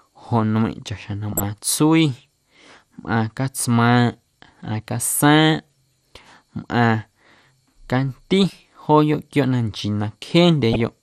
joꞌ nmeiⁿꞌ chaꞌxjeⁿ na mꞌaaⁿ tsui, mꞌaaⁿ catsmaaⁿꞌ, mꞌaaⁿ casaⁿꞌ, mꞌaⁿ canti jooyoꞌ quiooꞌ na nchii na cjeendyeyoꞌ